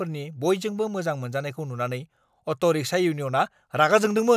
बयजोंबो मोजां मोनजानायखौ नुनानै अट'-रिक्शा इउनियनआ रागा जोंदोंमोन।